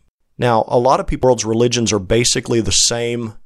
Now, a lot of people world's religions are basically the same